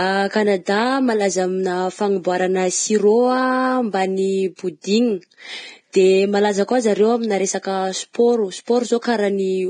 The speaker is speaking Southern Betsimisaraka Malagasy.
ah, Kanada ah malaza amina fanamboarana sirop ah mbany poudine, de malaza koa zareo amina resaka sport, sport zao karaha ny